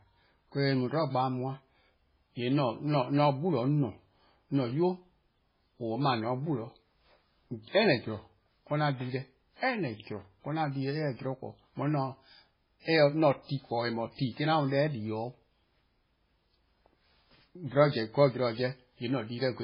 :kaa eh no 'dlu bo-a mu-a. :yee' 'de 'de 'gbu 'on :ne-a, "an-a'a: 'nynuu: :on mor-: :a :ne-a 'de, any :zorn :kaa 'an di-deh, any :zorn :kaa 'an di-deh, eh se zorn :korn, 'de mor eh se ti :korn :eh :mor ti :daa me-: 'an mu deh-' di-dih 'o, :mor zorn taa zen :yee' 'an di-deh :gweh